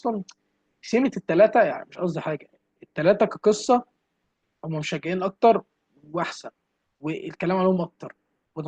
اصلا سيمة الثلاثه يعني مش قصدي حاجه الثلاثه كقصه هم مشجعين اكتر واحسن والكلام عليهم اكتر